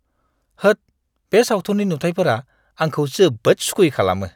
होद! बे सावथुननि नुथाइफोरा आंखौ जोबोद सुखुयै खालामो।